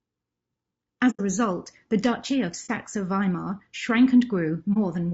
As result, the Duchy of Saxe-Weimar shrank and grew more than